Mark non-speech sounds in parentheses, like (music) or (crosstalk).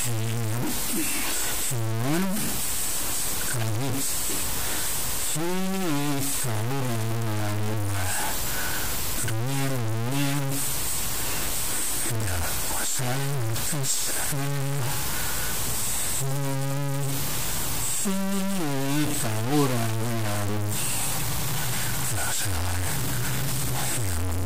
(noise) eng on karit iiit ka qut a galamuqi bar ngeng bar ngeng. Dap kosa qatas kark nga iii iiit ka qut a galamuqa. Da sangar engon-ga